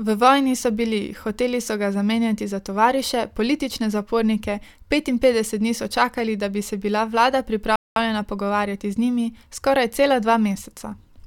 V vojni so bili, hoteli so ga zamenjati za tovariše, politične zapornike, petinpetdeset dni so čakali, da bi se bila vlada pripravljena pogovarjati z njimi, skoraj cela dva meseca!